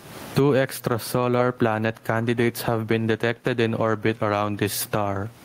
Two extrasolar planet candidates have been detected in orbit around this star.